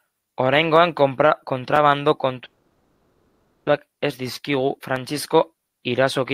Oraingoan kontrabando kontuak ez dizkigu Frantzisko Irazokik